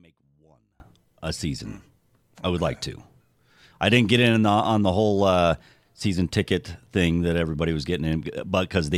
make one a season. Okay. I would like to. I didn't get in on the, on the whole uh, season ticket thing that everybody was getting in, but because they